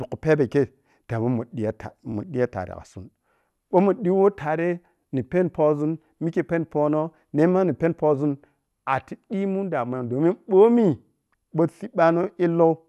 ti khu phebe kei ta woh mun diya ta-mun diya tare kla tsabi tsun ɓou mun diwo tare ni peni poh zun mikke peni pohnɔh nema ni pɛni poh zun atidi mun damuwan domin ɓomi bou sibɓano illou